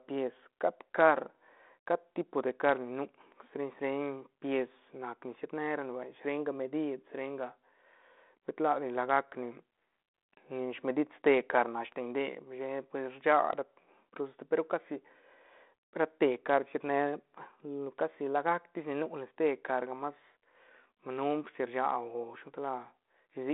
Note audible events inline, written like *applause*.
pies cat- cat car cat tipo de car ni nu sren- sren pies nac ni siet ne ra ne vay srenga medid srenga set ladi la gac ni- ni sme did ste car nac steñ de she ta per rsha *unintelligible* pe ru casi ra te car siet ne casi la gac tis ni nu len ste carga mas numbri rsha o shi lo gan tal la shisic